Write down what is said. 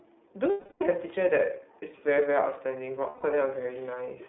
don't have teacher that is very very outstanding but all of them are very nice